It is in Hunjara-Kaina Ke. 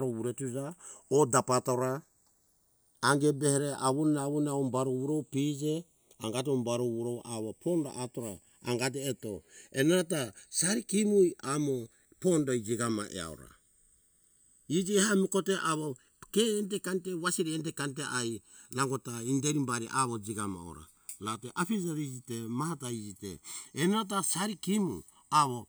aru ure tuja oh tapa tora ange befre awun awun awun baru urow pije angato umbaru urow awo pondo atora angate eto enanata sari kemu amo pondo ijigama eora iji ami kote awo ke ente kante wasiri ente kante ai nangota inderibari awo jigamo ora rate afije ite mahata ite enata sari kemu awo